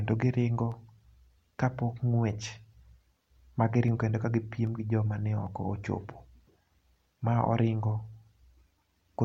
kendo giringo kapok ng'wech ma giringo kapok ng'wech ma giringo ka gipiemgi joma ok ochopo . Ma oringo